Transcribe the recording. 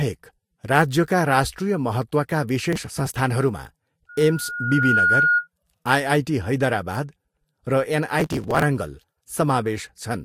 राज्यका राष्ट्रिय महत्त्वका विशेष संस्थानहरूमा एम्स बिबिनगर, आइआइटी हैदराबाद, र एनआइटी वारङ्गल समावेश छन्।